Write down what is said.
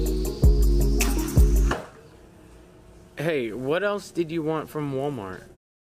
What else did you want from Walmart?